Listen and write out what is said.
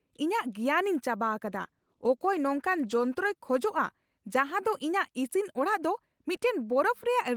ᱤᱧᱟᱹᱜ ᱜᱮᱭᱟᱱᱤᱧ ᱪᱟᱵᱟ ᱟᱠᱟᱫᱟ, ᱚᱠᱚᱭ ᱱᱚᱝᱠᱟᱱ ᱡᱚᱱᱛᱨᱚᱭ ᱠᱷᱚᱡᱚᱜᱼᱟ ᱡᱟᱦᱟ ᱫᱚ ᱤᱧᱟᱹᱜ ᱤᱥᱤᱱ ᱚᱲᱟᱜ ᱫᱚ ᱢᱤᱫᱴᱟᱝ ᱵᱚᱨᱚᱯᱷ ᱨᱮᱭᱟᱜ